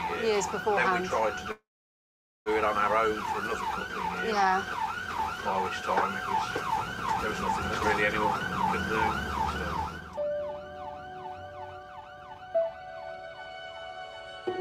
of years. Years beforehand. Then we tried to do it on our own for another couple of years. Yeah. By which time it was there was nothing that really anyone could do.